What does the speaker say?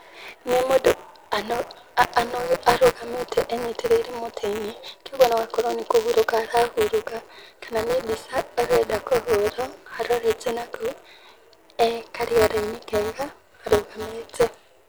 Nĩ mũndũ arũgamĩte enyitĩrĩire mũtĩ-inĩ, kwoguo no akorwo nĩ kũhurũka arahurũka kana nĩ mbica arenda kũhũrwo arorete na kũu,e karĩera-inĩ kega arũgamĩte.